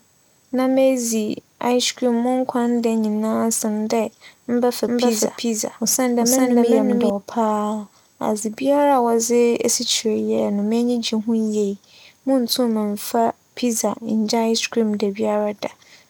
na meedzi iͻe ͻream mo nkwa nda nyinara sen dɛ mebɛfa Pizza osiandɛ m'ano mu yɛ me dɛw paa. Adze biara wͻdze esikyire yɛɛ no, m'enyi gye ho yie. Munntum mmfa Pizza nngya iͻe ͻream dabiara da,